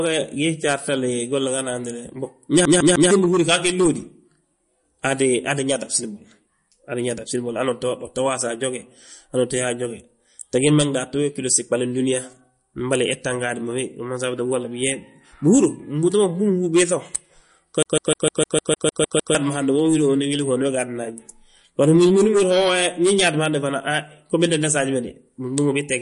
ge gii jartale, golla go hana gentele, mbo antimbi húri gaafo inlóodi, aa tti nyaata a bsín bo, aa tti yaata a bsin bolo, hanu uto waasa a joge, hanu uu tto yaa a joge. Te gembe daatu gee gi wiloosi, ɓalin dúniyaa, mbolo hetan gaadi ma wi, wi ma nsabuti, bihúru, gbúuta bogi nbúŋ bibiiŧaw, go nyaati mo hando go wili uhondi, wili uhondi we gaadana haj. Bari ndi húri yaa wo we, ndi nyaati mo hande fana bgo biinda ndasi haji ma de, mbo bii tte